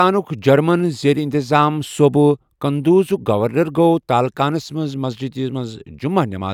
German زیر انتظام صوبہٕ قندوزُک گورنر گوٚو تالقانَس منٛز مسجدِ منٛز جُمعہ نماز